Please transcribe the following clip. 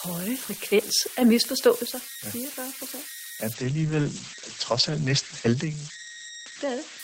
høje frekvens af misforståelser. Ja. 44 procent. Ja, det er alligevel trods alt næsten halvdelen. Det er det.